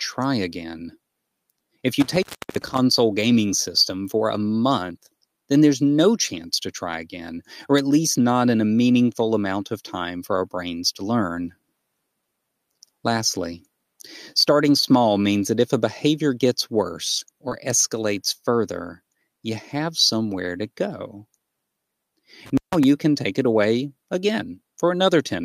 try again. If you console gaming system for a month, then there's no chance to try again, or at least not in a meaningful amount of time for our brains to learn. Lastly, starting small means that if a behavior gets worse or escalates further, you have somewhere to go. you can take it away again for another 10